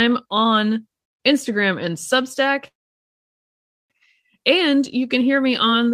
on Instagram and Substack. And you can hear me on the